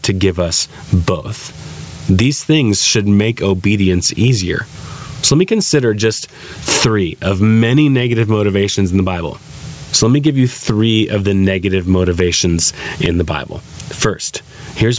to give us both. These things should make obedience easier. So let me consider just three of many negative motivations in the Bible so let me give you three of the negative motivations in the Bible. First, here's